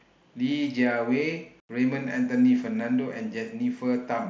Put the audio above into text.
Li Jiawei Raymond Anthony Fernando and Jennifer Tham